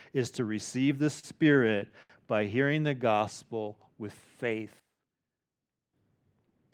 is to receive the Spirit by hearing the gospel with faith.